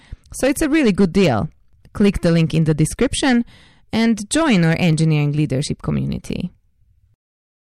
So it's a really good deal. Click the link in the description and join our engineering leadership community.